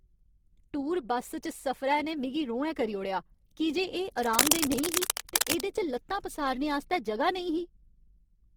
Tour bus च सफरै ने मिगी रोहैं करी ओड़ेआ की जे एह् अरामदेह् नेईं ही ते एह्दे च ल'त्तां पसारने आस्तै जगह नेईं ही।